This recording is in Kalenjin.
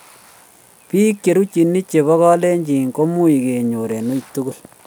Biik cherutchini chebo kalenjin ko much kenyor eng' uiy tugul